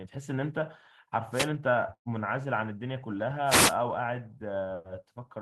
تحس ان انت حرفيا انت منعزل عن الدنيا كلها بقى وقاعد آه، تفكر